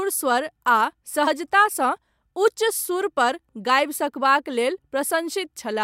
स्वर, आ सहजतासँ, उच्च सुरपर गाबि सकबाक लेल, प्रशन्सित छलाह।